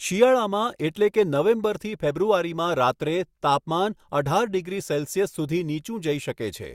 શિયાળામાં એટલે કે નવેમ્બર થી ફેબ્રુઆરીમાં રાત્રે તાપમાન અઢાર ડિગ્રી સેલ્સિયસ સુધી નીચું જઈ શકે છે.